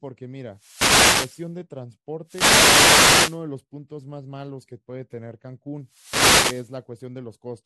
porque mira, en cuestión de transporte, uno de los puntos más malos que puede tener Cancún es la cuestión de los costos.